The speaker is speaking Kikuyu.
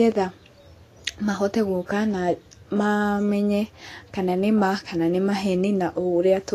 nĩgetha mahote gũka na mamenye kana nĩma kana nĩ maheni na ũrĩa